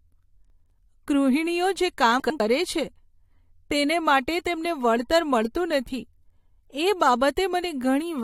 ગૃહિણીઓ જે કામ કરે છે, તેને માટે તેમને વળતર મળતું નથી, એ બાબતે મને ઘણીવાર